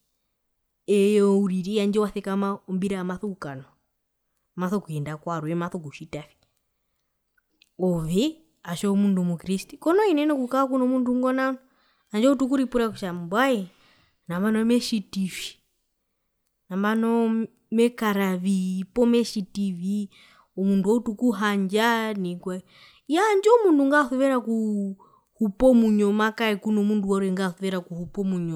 eye uriri tjandje wasekama maso kuyenda kwarwe ombira maso kukanwa maso kuyenda kwarwe maso kutjitavi ove otja omundu omukriste komenene okukaa kuno mundu ngo nao handje wautu okuripura kutja mbwae nambano metjitivi nambano mekaravii poo metjitivii omundu wautu okuhandjaa noo vikwae iyaa handje oomundu ngwasuvera okuhupa omuwinyo makae kuno mundu warwe ngasuvera okuhupa omwinyo